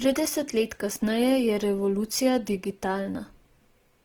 Trideset let kasneje je revolucija digitalna.